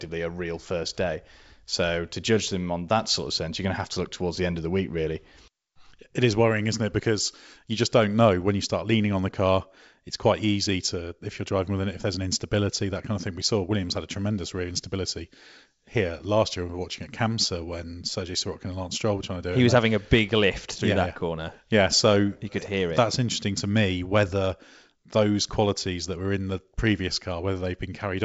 a real first day. So to judge them on that sort of sense, you're going to have to look towards the end of the week, really. It is worrying, isn't it? Because you just don't know when you start leaning on the car it's quite easy to if you're driving within it if there's an instability that kind of thing we saw williams had a tremendous rear instability here last year we were watching at Campsa when Sergey Sirotkin and Lance Stroll were trying to do he it. He was having a big lift through yeah, that corner. Yeah, so you could hear it. That's interesting to me whether those qualities that were in the previous car whether they've been carried